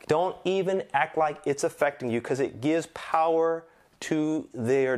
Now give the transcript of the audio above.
Don't even act like it's affecting you because it gives power to their